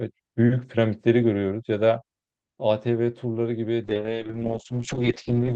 ve büyük piramitleri görüyoruz ya da ATV turları gibi deveye binme olsun birçok etkinliği